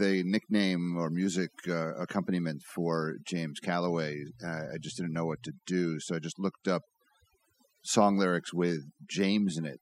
a nickname or music uh, accompaniment for James Calloway. Uh, I just didn't know what to do, so I just looked up song lyrics with James in it,